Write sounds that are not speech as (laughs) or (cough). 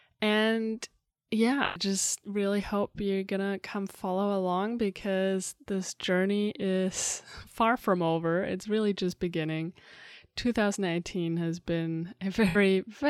And yeah, just really hope you're gonna come follow along because this journey is (laughs) far from over. It's really just beginning. 2018 has been a very,